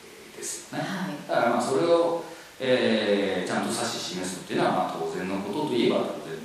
けですよね。はい、だからまあそれを、えー、ちゃんと指し示すっていうのはまあ当然のことといえば当然の